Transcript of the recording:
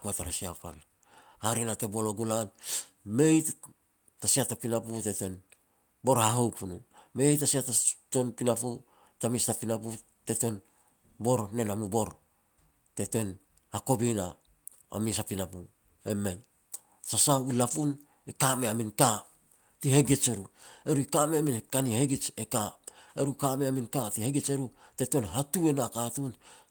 ku a tara sia pal. Hare na te bor ua gu lan, mei ta ta sia ta pinapo te ten bor hahoup o no. Mei ta sia ta tun pinapo, ta mes ta pinapo, te bor ne nam u bor, te ten hakovi e na mes a pinapo, e mei. Tara sah u lapun, i ka mei a min ka ti hegij e ru, e ru i ka mei a min ka ni hegij e ka. E ru i ka mei a min ka ti hegij e ru te tuan hatu e na katun,